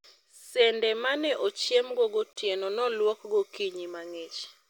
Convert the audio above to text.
Sende mane ochiemgo gotieno noluok gokinyi mangich.